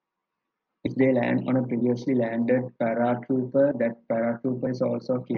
If they land on a previously landed paratrooper, that paratrooper is also